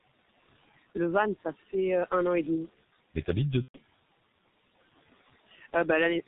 Le van, ça fait un an et demi. Mais habites dedans bah,